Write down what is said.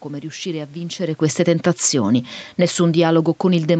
come riuscire a vincere queste tentazioni. Nessun dialogo con il demonio,